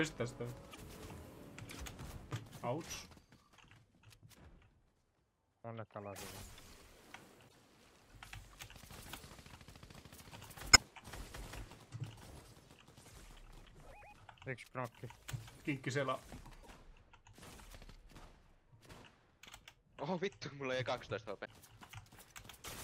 tästä. Ouch. Onne sinne. Yksi prokki. Kinkkisellä. Oho vittu, mulla ei 12 HP.